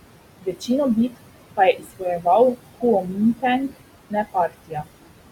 Večino bitk pa je izbojeval kuomintang, ne partija.